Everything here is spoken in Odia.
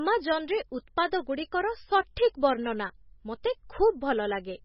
ଆମାଜନ୍‌ରେ ଉତ୍ପାଦଗୁଡ଼ିକର ସଠିକ୍ ବର୍ଣ୍ଣନା ମୋତେ ଖୁବ୍ ଭଲଲାଗେ।